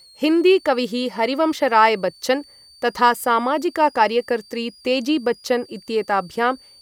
हिन्दी कविः हरिवंश राय् बच्चन् तथा सामाजिका कार्यकर्त्री तेजी बच्चन् इत्येताभ्याम्